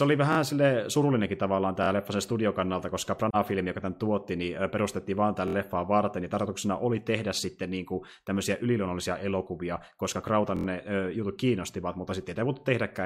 oli vähän sille surullinenkin tavallaan tämä leffa sen studiokannalta, koska Prana filmi, joka tämän tuotti, niin äh, perustettiin vaan tämä leffaa varten, ja niin tarkoituksena oli tehdä sitten niin kuin tämmöisiä yliluonnollisia elokuvia, koska Krautanen äh, jutut kiinnostivat, mutta sitten ei voitu tehdäkään